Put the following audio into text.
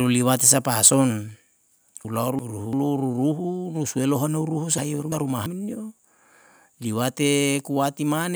liwate sa pa'ason huru hulau luru ruhu rusu elau honou ruhu sa ruma hairu menio. liwate kuati mane